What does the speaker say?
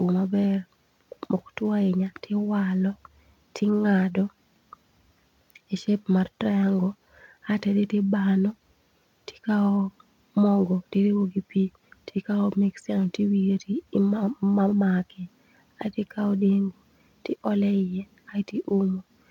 maber, ok tuwo ahinya, tiwalo ting'ado e shape mar triangle. Aeto idhi tibano, tikawo mogo tiriwo gi pi tikawo mixture no tiwire ti mamaki. Aeto ikawo dengu tiole iye aeto iumo,